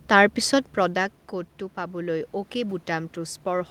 তাৰ পিছত, প্ৰডাক্ট কোডটো পাবলৈ অ'কে বুটামটো স্পৰ্শ